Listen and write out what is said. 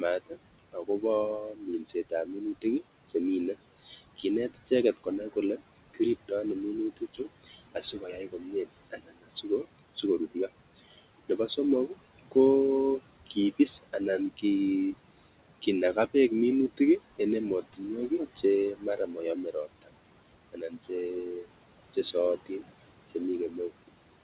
akoboo minsetab minutik chemine, kineet icheket konai kolee kiribtoo anoo minutichuu asikoyai komnyee anan sikoruryo, neboo somok i ko kibiis anan kinakaa beek minutik en emotinwek chemara moyome robtaa anan chesootin chemikemeut